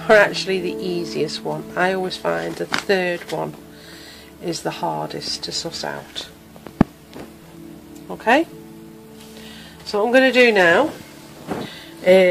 are actually the easiest one. I always find the third one is the hardest to suss out. Okay? So what I'm going to do now is